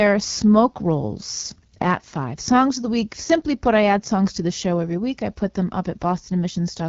Smoke Rolls at five. Songs of the week. Simply put, I add songs to the show every week. I put them up at bostonemissions.com